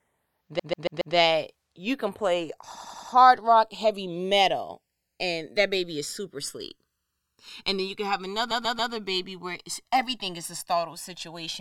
that you can play hard rock, heavy metal, and that baby is super sleep. And then you can have another baby where everything is a startled situation